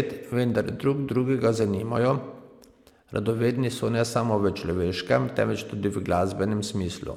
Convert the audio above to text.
vendar drug drugega zanimajo, radovedni so ne samo v človeškem, temveč tudi v glasbenem smislu.